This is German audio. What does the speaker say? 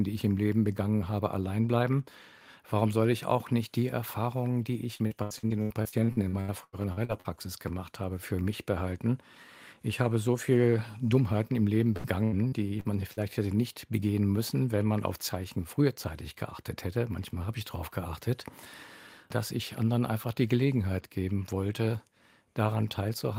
die ich im Leben begangen habe, allein bleiben? Warum soll ich auch nicht die Erfahrungen, die ich mit Patientinnen und Patienten in meiner früheren Heilerpraxis gemacht habe, für mich behalten? Ich habe so viele Dummheiten im Leben begangen, die man vielleicht hätte nicht begehen müssen, wenn man auf Zeichen frühzeitig geachtet hätte. Manchmal habe ich darauf geachtet, dass ich anderen einfach die Gelegenheit geben wollte, daran teilzuhaben,